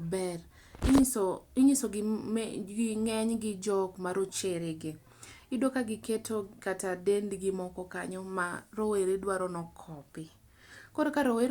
ber. Inyiso, inyiso gi ng'eny gi jok ma rochere gi. Iyudo ka giketo kata dendgi moko kanyo ma rowere dwaro ni okopi. Koro ka rowere